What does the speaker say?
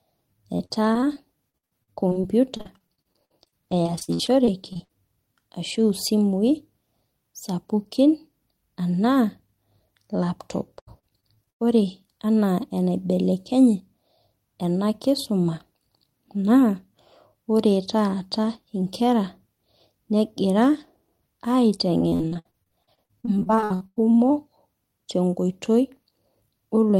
etaa komputa easishoreki ashu simui sapukin anaa laptop ore ena enaibelekenye enakisuma na ore taata nkera negira aitengena mbaa kumok tenkoitoi